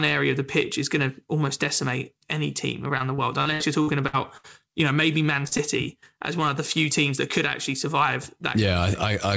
area of the pitch is going to almost decimate any team around the world, unless you're talking about, you know, maybe Man City as one of the few teams that could actually survive that. Yeah, I, I,